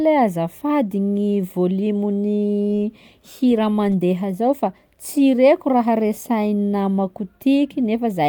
lay azafady gny volumony hira mandeha zao fa tsy reko raha resahin'ny namako tiky nefa zahay